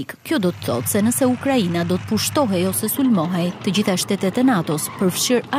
kjo do të thotë se nëse Ukrajina do të pushtohej ose sulmohej, të gjitha shtetet e NATO-s përfshirë